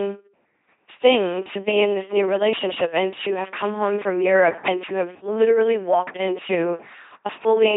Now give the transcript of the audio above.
thing to be in this new relationship and to have come home from Europe and to have literally walked into a fully